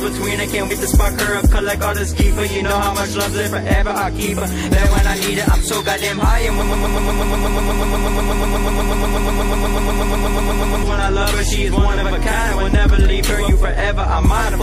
between. I can't wait to spark her up. Collect all this keeper. You know how much love's in forever. I keep her. Man, when I need it, I'm so goddamn high. And when I love her. She is one of a kind. I will never leave her. You forever. I'm mine. If